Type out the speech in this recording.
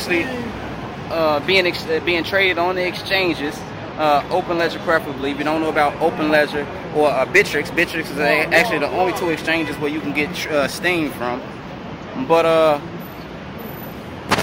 actually... Steem uh, being uh, being traded on the exchanges. Uh, open Ledger preferably. If you don't know about Open Ledger or uh, Bittrex, Bittrex is actually the only two exchanges where you can get uh, Steem from. But uh,